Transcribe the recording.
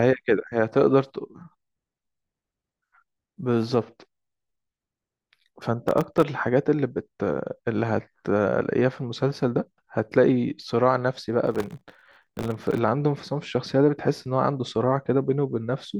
كده هي تقدر ت- بالظبط فانت اكتر الحاجات اللي بت اللي هتلاقيها في المسلسل ده هتلاقي صراع نفسي بقى بين اللي, انف... اللي عنده انفصام في الشخصية ده بتحس ان هو عنده صراع كده بينه وبين نفسه